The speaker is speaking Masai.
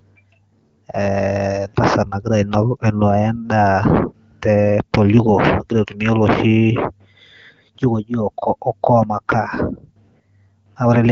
ee entasat nagira ainok ainuaya endaa tee toljiko egira aitumia oloshi jiko oji oko okoa makaa, naa ore ele